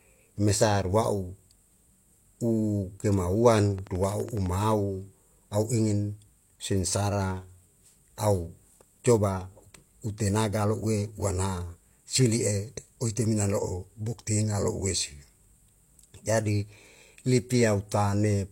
me sa rua'u u kemauan rua'u mau au ingin sengsara au coba u tenaga lo'ue u ana sili'e oetemina lo'o bukti na lo'ue si jadi lipia utane